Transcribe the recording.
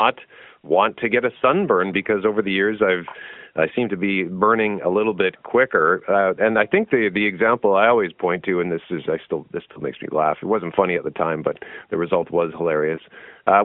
not want to get a sunburn because over the years I've I seem to be burning a little bit quicker. Uh, and I think the the example I always point to, and this is I still this still makes me laugh. It wasn't funny at the time, but the result was hilarious. Uh, I uh,